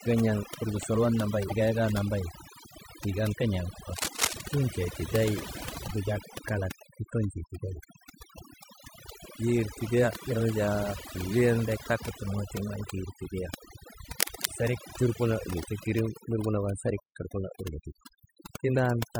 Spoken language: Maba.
Gen̰eŋ irgu ndrekee nambay sural kaa nambay gu an gan̰aŋ ti, tun̰tee tiday irgu jaa kalak ti tun̰tee tiday, gir tibiya tiŋ jaa fiyan deek taka turŋoo tiŋ an gir tibiya, sarik turbuno wirgu jaa girim nurbuno gu an sarik turbuno irgu ti, tindan aa